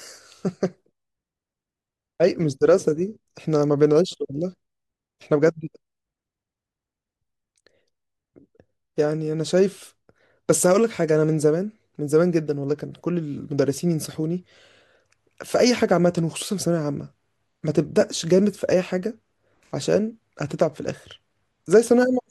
اي مش دراسه دي احنا ما بنعيش والله احنا بجد يعني انا شايف بس هقول لك حاجه انا من زمان من زمان جدا والله كان كل المدرسين ينصحوني في اي حاجه عامه وخصوصا في ثانويه عامه ما تبدأش جامد في أي حاجة عشان هتتعب في الآخر زي ثانوية عامة